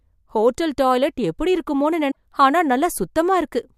hotel toilet எப்படி இருக்குமோனு ஆனா நல்லா சுத்தமா இருக்கு